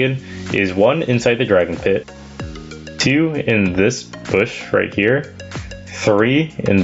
is 1. Inside the Dragon Pit, two in this bush right here, three in